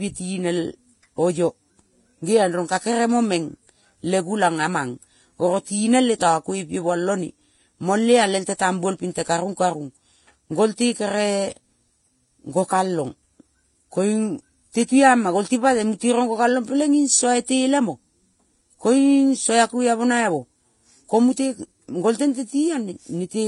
tinel oio geang rong ka kere mo le gulang amang oro tinel le ta koipimol one. Molea lel te tambuol pite karung karung. Golte kere gokalong te tuama gol tipat-eng mute rong gokalong peleing sai itelemo koiung sai a koviai monai mo ko mute gol tente tiong nete